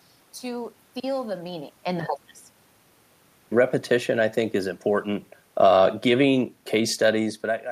to feel the meaning in the business? repetition, I think, is important. Uh, giving case studies, but I,